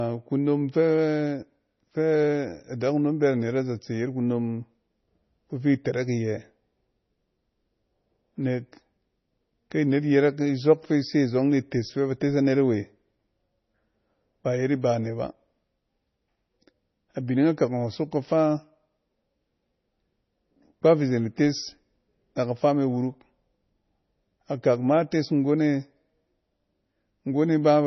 kunom fɛ fɛ adakunom bɛ na net azatse, ku yet kunom ku fi tɛrɛk iyɛ. Nek kɛ anet yɛrɛk izɔk fi se azɔng ni tes fɛ ba tes anet awe ba iyet ibane ba. Abining akak ɔng a sok kafa, kpaf izen ites ne kafa me wuruk. Akak ma tes nggone, nggone ba